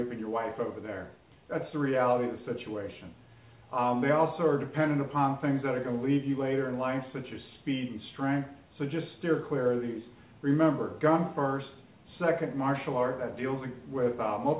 your wife over there. That's the reality of the situation. Um, they also are dependent upon things that are going to leave you later in life, such as speed and strength. So just steer clear of these. Remember, gun first, second martial art that deals with uh,